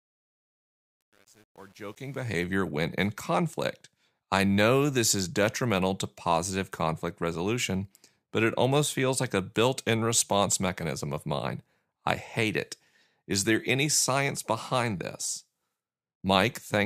retreat to passive aggressive or joking behavior when in conflict. I know this is detrimental to positive conflict resolution, but it almost feels like a built in response mechanism of mine. I hate it. Is there any science behind this? Mike, thanks